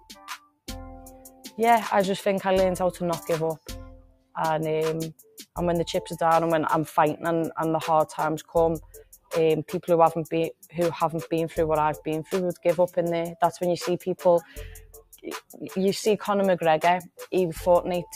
yeah, I just think I learned how to not give up. And, um, and when the chips are down and when I'm fighting and, and the hard times come, um, people who haven't been who haven't been through what I've been through would give up in there. That's when you see people you see Conor McGregor, he fought Nate